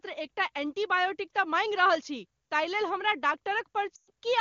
एकटा एंटीबायोटिक तँ माँगि रहल छी! ताहिलेल हमरा डाक्टरक पर्चीक की